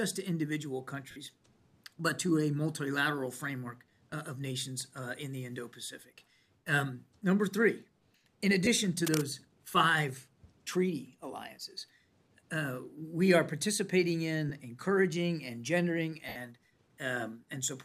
just to individual countries, but to a multilateral framework uh, of nations uh, in the Indo Pacific. Um, number three, in addition to those five treaty alliances, uh, we are participating in, encouraging, engendering, and um, and